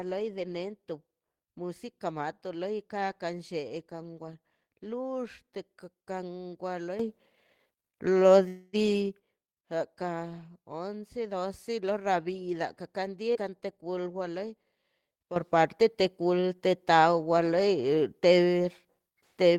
loi en neto sika mato loi ka kan lleka loi wa luxteka kan wa loi lo di jaka once doce lo rabida ka kan die kan wol wa le por parte te kul te ta wa loi te te bin